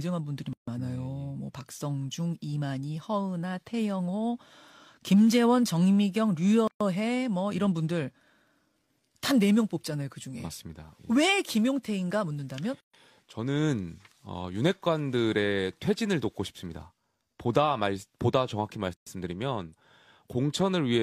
쟁쟁한 분들이 많아요. 네. 뭐 박성중, 이만희, 허은아, 태영호, 김재원, 정미경, 류여해 뭐 네. 이런 분들 단 네 명 뽑잖아요 그 중에. 맞습니다. 예. 왜 김용태인가 묻는다면? 저는 어, 윤핵관들의 퇴진을 돕고 싶습니다. 보다 말 보다 정확히 말씀드리면 공천을